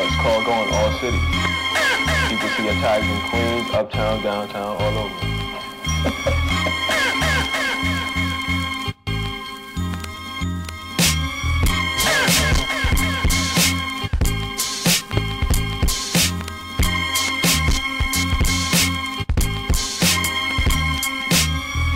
called going all cities. You can see a tag in Queens, uptown, downtown, all over.